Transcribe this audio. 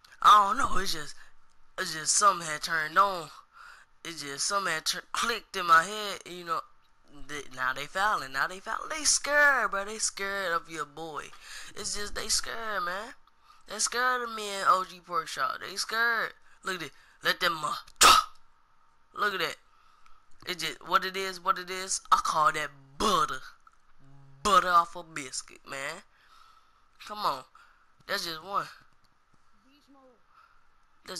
I don't know. It's just, it's just something had turned on. It just something had clicked in my head. You know, now they fouling. Now they fouling. They scared, bro. They scared of your boy. It's just they scared, man. They scared of me and OG Pork Chop. They scared. Look at it. Let them. Uh, look at that. It just what it is. What it is. I call that butter. Butter off a biscuit, man. Come on. That's just one. That's